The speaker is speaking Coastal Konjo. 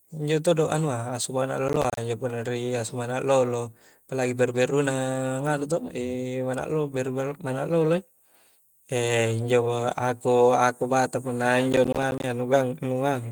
injo todo anua asua manak loloa injo punna riek asu manak lolo apalagi beru-beruna nganu to manak lolo beru-ber manak loloi injomo ako-ako bata punna injo nu anu iya nu